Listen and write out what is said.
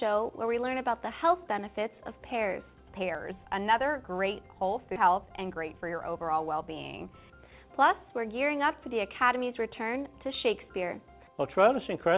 show where we learn about the health benefits of pears. Pears, another great whole food health and great for your overall well being. Plus, we're gearing up for the Academy's return to Shakespeare. Well, Troilus and